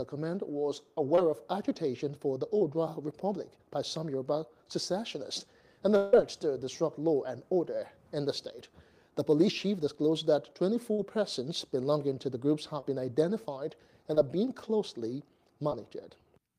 the command was aware of agitation for the Oodua Republic by some Yoruba secessionists and the threat to disrupt law and order in the state. The police chief disclosed that 24 persons belonging to the groups have been identified and are being closely monitored.